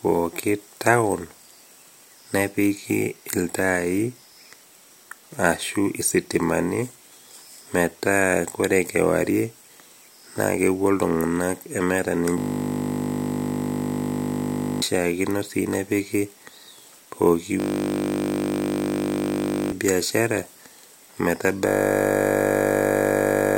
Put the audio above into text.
pooki town nepiki iltai ashu isitimani metaa kore kewarie naa kepuo iltung'anak emeeta ninche neishiakino sii nepiki pokiwueji biashara ometabai